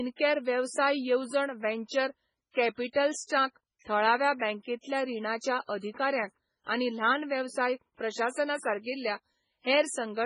skincare वेवसाय येवजण venture कॅपिटलस्टांक, थळाव्या बँकेंतल्या रिणाच्या अधिकाऱ्यांक, आनी ल्हान वेवसाय प्रशासना सारकिल्या हेर संघटणां